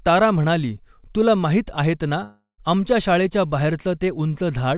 तारा म्हणाली, तुला माहीत आहेत ना, आमच्या शाळेच्या बाहेरचं ते उंच झाड?